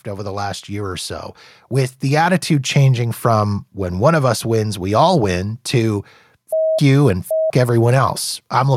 over the last year or so, with the attitude changing from when one of us wins, we all win to you and everyone else. I'm